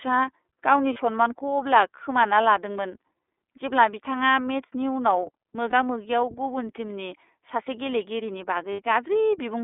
गावनि सन्मानखौ अब्ला खोमाना लादोंमोन, जेब्ला बिथाङा मेचनि उनाव मोगा मोगियाव गुबुन टीमनि सासे गेलेगिरिनि बागै गाज्रि बिबुंथि